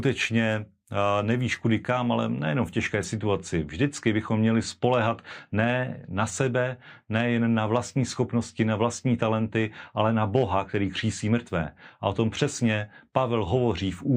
skutečně nevíš kudy kam, ale nejenom v těžké situaci. Vždycky bychom měli spolehat ne na sebe, ne jen na vlastní schopnosti, na vlastní talenty, ale na Boha, který křísí mrtvé. A o tom přesně Pavel hovoří v